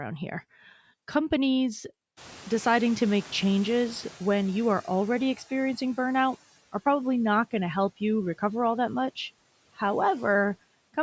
around here. Companies deciding to make changes when you are already experiencing burnout are probably not going to help you recover all that much. However,